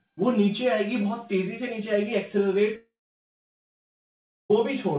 वो नीचे आएगी बहुत तेजी से नीचे आएगी एक्सेलरेट वो भी छोड़